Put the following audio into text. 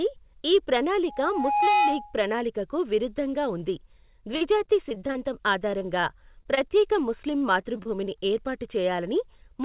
ఈ ప్రణాళిక ముస్లింలీగ్ ప్రణాళికకు విరుద్ధంగా ఉంది. ద్విజాతి సిద్ధాంతం ఆధారంగా ప్రత్యేక ముస్లిం మాతృభూమిని ఏర్పాటు చేయాలని